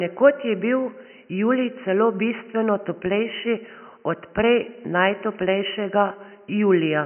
Ponekod je bil julij celo bistveno toplejši od prej najtoplejšega julija.